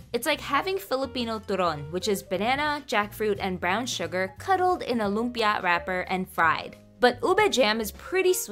It's like having Filipino turon, which is banana, jackfruit, and brown sugar cuddled in a lumpia wrapper and fried but ube jam is pretty sweet